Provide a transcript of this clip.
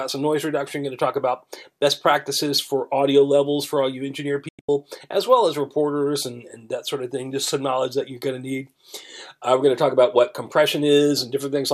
about some noise reduction. We're going to talk about best practices for audio levels for all you engineer people, as well as reporters and, and that sort of thing, just some knowledge that you're going to need. Uh, we're going to talk about what compression is and different things